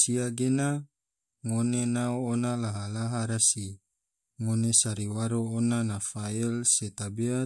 ge na ngone nao ona laha-laha rasi ngone sari waro ona na fael se tabeat